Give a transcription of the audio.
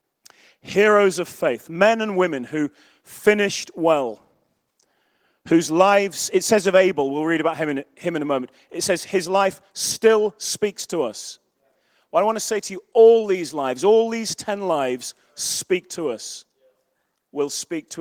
Heroes of faith, men and women who finished well, whose lives, it says of Abel, we'll read about him in, him in a moment, it says his life still speaks to us. Well, I want to say to you, all these lives, all these 10 lives speak to us, will speak to